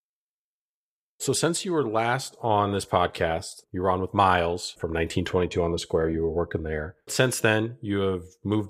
So since you were last on this podcast, you were on with Miles from 1922 on the Square. You were working there. Since then, you have moved